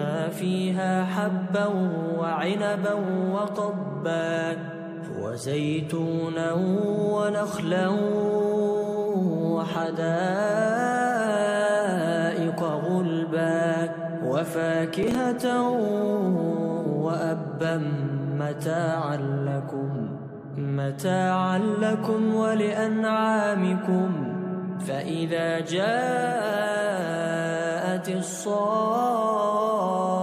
فيها حبا وعنبا وقبا وزيتونا ونخلا وحدائق غلبا وفاكهة وأبا متاعا لكم متاعا لكم ولأنعامكم فإذا جاءت الصاخة